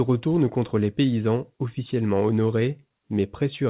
retourne contre les paysans, officiellement honorés, mais pressurés